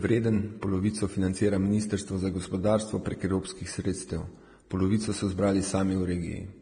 vreden, polovico financira ministrstvo za gospodarstvo prek evropskih sredstev, polovico so zbrali sami v regiji.